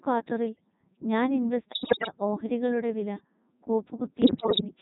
ക്വാർട്ടറിൽ ഞാൻ ഇൻവെസ്റ്റ് ചെയ്ത ഓഹരികളുടെ വില കൂപ്പുകുത്തിയപ്പോ എനിക്ക്